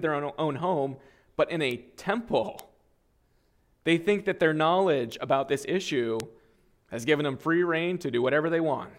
their own, own home, but in a temple. They think that their knowledge about this issue has given them free rein to do whatever they want.